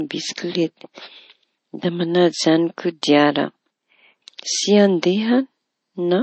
bisikilety da mañajano kodiara tsy handeha na